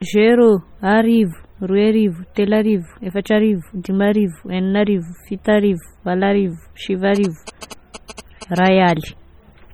Zero, arivo, roy arivo, telo arivo, efatra arivo, dimy arivo, enina arivo, fito arivo, valo arivo, sivy arivo, ray aly